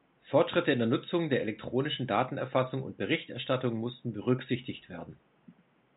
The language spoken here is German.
Fortschritte in der Nutzung der elektronischen Datenerfassung und Berichterstattung mussten berücksichtigt werden.